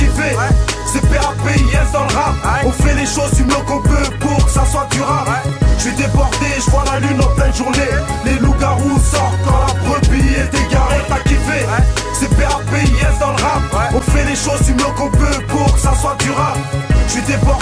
kiffé C'est PAPIS dans le rap. On fait les choses du mieux qu'on peut pour que ça soit durable. Je débordé, j'vois la lune en pleine journée. Les loups-garous sortent quand la brebis est égarée. T'as kiffé C'est PAPIS dans le rap. On fait les choses du mieux qu'on peut pour que ça soit durable. Je débordé,